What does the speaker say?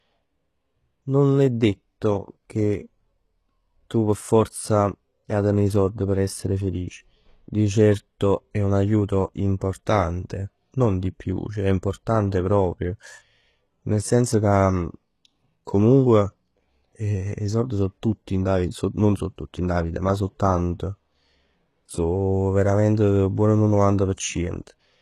Nun è detto che tu p' forza 'e 'a tenè 'e sord p' essere felic. Di certo è un aiuto importante, non di più. Ceh importante proprio. Nel senso ca comunque 'e sord so tutt dint 'a vita. Ceh non so tutt dint 'a vita, ma so tanto. So veramente buon nu novant p'cient.